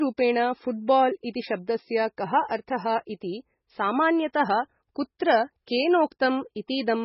football इति शब्दस्य कः अर्थः इति, सामान्यतः कुत्र केनोक्तम् इतीदम्